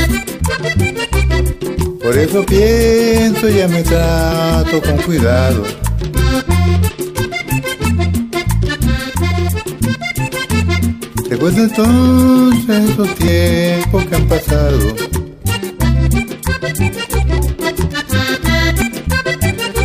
Por eso pienso y ya me trato con cuidado. de entonces esos tiempos que han pasado.